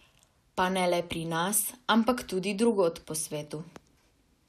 Pa ne le pri nas, ampak tudi drugod po svetu.